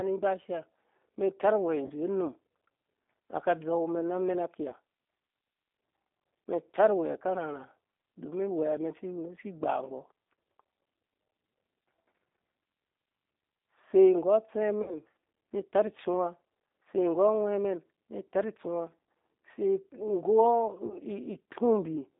ni gbashia men itarh uwɛ idzowɛ unum nga ka dzeu mɛn na melna kiha mɛn tarh uwɛ ka rharha domin uwɛ me n si gbangbɔ sei nggu atsɛ nu tarh tsuwha sei nggu awhɛmɛn nu tarh